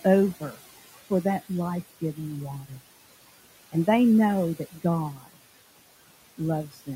over for that life giving water. And they know that God loves them